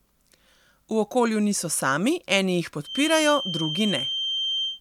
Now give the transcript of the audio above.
V okolju niso sami, eni jih podpirajo, drugi ne.